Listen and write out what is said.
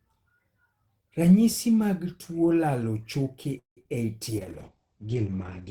Ranyisi mag tuo lalo choke e tielo gin mage?